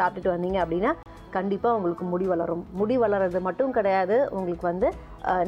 சாப்பிட்டுட்டு வந்தீங்க அப்படின்னா கண்டிப்பாக உங்களுக்கு முடி வளரும் முடி வளர்கிறது மட்டும் கிடையாது உங்களுக்கு வந்து